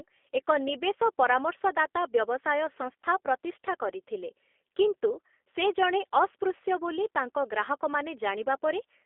ଏକ ନିବେଶ ପରାମର୍ଶଦାତା ବ୍ୟବସାୟ ସଂସ୍ଥା ପ୍ରତିଷ୍ଠା କରିଥିଲେ, କିନ୍ତୁ ସେ ଜଣେ ଅସ୍ପୃଶ୍ୟ ବୋଲି ତାଙ୍କ ଗ୍ରାହକମାନେ ଜାଣିବା ପରେ